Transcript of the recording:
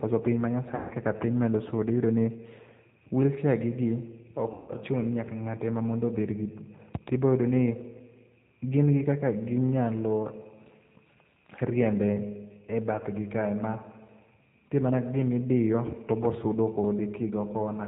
koso piny manyasani kaka piny medo sudo iyudo ni wheel chair gi gi ok ochuno ni ng'ato e ma mondo odhir gi. Tibo yudo ni gin gi kaka ginyalo riembe e bathgi kae, ma nitie mana gima idiyo tobosudo kodi kigo corner